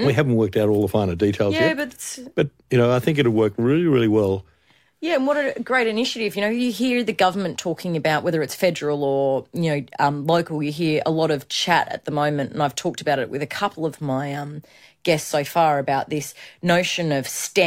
We haven't worked out all the finer details yeah, yet, but but you know I think it'll work really really well. Yeah, and what a great initiative! You know, you hear the government talking about whether it's federal or you know um, local. You hear a lot of chat at the moment, and I've talked about it with a couple of my um, guests so far about this notion of